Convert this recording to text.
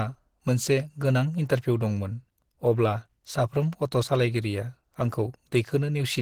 मोनसे गोनां इन्टारभिउ दंमोन, अब्ला साफ्रोम अट' सालायगिरिया आंखौ दैखोनो नेवसिदोंमोन।